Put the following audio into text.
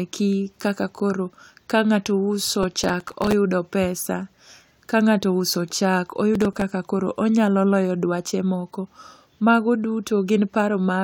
eki. Kaka koro ka ng'ato uso chak oyudo pesa, ka ng'ato uso chak oyudo kaka koro onyalo loyo dwache moko. Mago duto gin paro ma